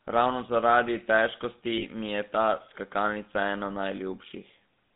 Ravno zaradi težkosti mi je ta skakalnica ena najljubših.